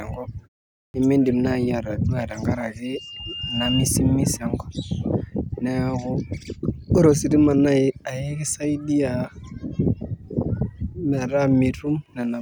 tenkop nimindim atadua tenkaraki emisisimis enkopneaku ore oositima na ekisaidia metaa mitum nona